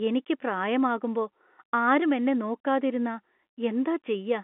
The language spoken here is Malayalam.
എനിക്ക് പ്രായമാകുമ്പോ ആരും എന്നെ നോക്കാതിരുന്നാ എന്താ ചെയ്യാ?